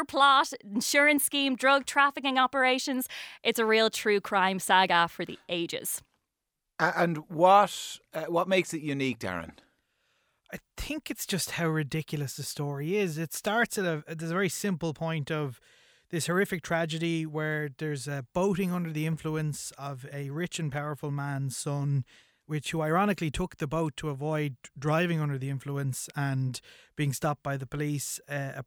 plot, insurance scheme, drug trafficking operations. It's a real true crime saga for the ages. And what uh, what makes it unique, Darren? I think it's just how ridiculous the story is. It starts at a there's a very simple point of this horrific tragedy where there's a boating under the influence of a rich and powerful man's son, which who ironically took the boat to avoid driving under the influence and being stopped by the police. Uh, a